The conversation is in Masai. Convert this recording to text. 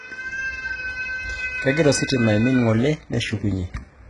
Kegira ositima ng'ole aimin neshukunye